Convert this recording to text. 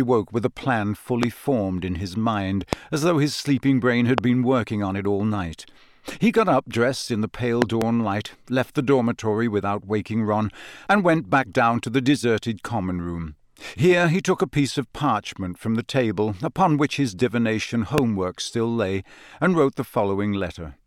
woke with a plan fully formed in his mind, as though his sleeping brain had been working on it all night. He got up, dressed in the pale dawn light, left the dormitory without waking Ron, and went back down to the deserted common room. Here he took a piece of parchment from the table, upon which his divination homework still lay, and wrote the following letter.